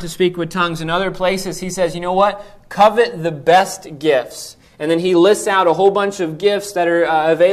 to speak with tongues. In other places, he says, you know what? Covet the best gifts. And then he lists out a whole bunch of gifts that are uh, available